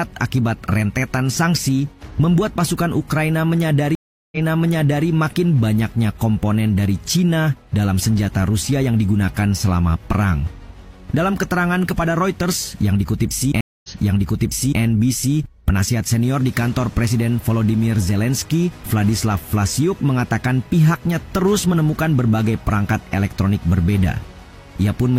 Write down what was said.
akibat rentetan sanksi membuat pasukan Ukraina menyadari makin banyaknya komponen dari Cina dalam senjata Rusia yang digunakan selama perang. Dalam keterangan kepada Reuters yang dikutip CNBC, penasihat senior di kantor Presiden Volodymyr Zelensky, Vladislav Vlasyuk, mengatakan pihaknya terus menemukan berbagai perangkat elektronik berbeda ia pun